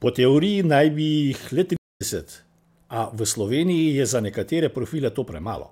Po teoriji naj bi jih le trideset, a v Sloveniji je za nekatere profile to premalo.